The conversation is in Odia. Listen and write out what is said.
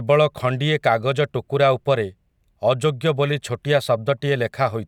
କେବଳ ଖଣ୍ଡିଏ କାଗଜ ଟୁକୁରା ଉପରେ, 'ଅଯୋଗ୍ୟ' ବୋଲି ଛୋଟିଆ ଶବ୍ଦଟିଏ ଲେଖା